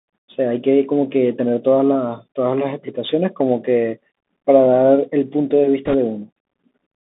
O sea, hay que como que tener todas las, todas las explicaciones como que para dar el punto de vista de uno.